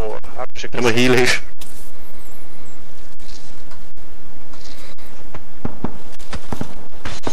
går. Jag må heal hish.